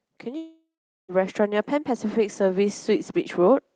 can you restaurant near Pan Pacific Service Suites Beach Road